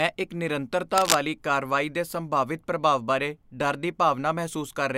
ਇੱਕ ਨਿਰੰਤਰਤਾ ਵਾਲੀ ਕਾਰਵਾਈ ਦੇ ਸੰਭਾਵਿਤ ਪ੍ਰਭਾਵ ਬਾਰੇ ਡਰ ਦੀ ਭਾਵਨਾ ਮਹਿਸੂਸ ਕਰ